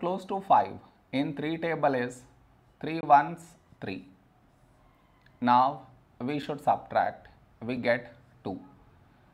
close to 5 in 3 table is 3 ones 3. Now we should subtract, we get 2.